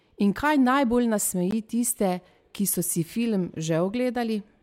In kaj najbolj nasmeji tiste, ki so si film že ogledali?